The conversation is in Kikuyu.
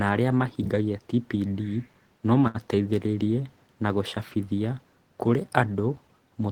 aria mahingagia TPD no mateithĩrĩrie na gũcabithia kũrĩ andu